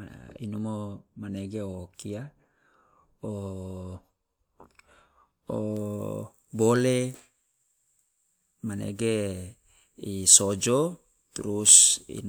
inomo manege o kia bole, maenege i sojo, trus